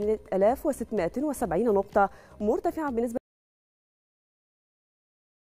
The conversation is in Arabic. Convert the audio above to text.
8670 نقطه مرتفعا بنسبه